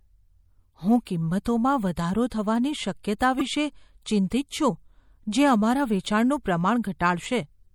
હું કિંમતોમાં વધારો થવાની શક્યતા વિશે ચિંતિત છું, જે અમારા વેચાણનું પ્રમાણ ઘટાડશે.